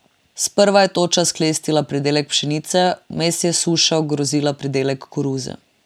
Sprva je toča sklestila pridelek pšenice, vmes je suša ogrozila pridelek koruze.